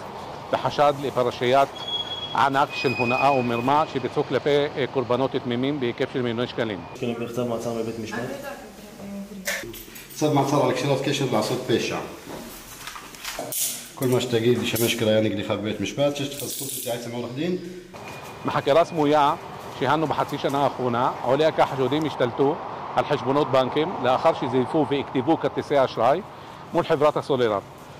בחשד לפרשיית ענק של הונאה ומרמה שביצעו כלפי אה, קורבנות תמימים בהיקף של מיליוני שקלים. מכתב כן, מעצר בבית משפט. צו מעצר על קשירת קשר לעשות פשע. כל מה שתגיד ישמש כראיה נגדך בבית משפט, שיש לך זכות להתייעץ עם עורך דין. מחקירה סמויה שהנו בחצי שנה האחרונה, עולה כי החשודים השתלטו על חשבונות בנקים, לאחר שזייפו והכתיבו כרטיסי אשראי מול חברת הסולרן.